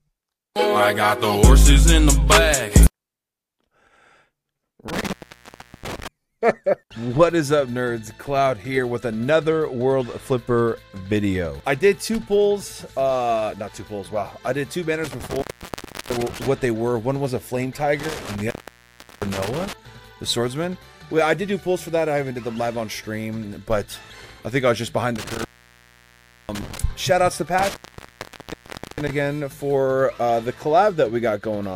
I got the horses in the bag. what is up, nerds? Kloud here with another World Flipper video. I did two pulls, uh, not two pulls, wow. I did two banners what they were. One was a Flame Tiger, the swordsman. Well, I did do pulls for that. I even did them live on stream, but I think I was just behind shout outs to Patch again for uh, the collab that we got going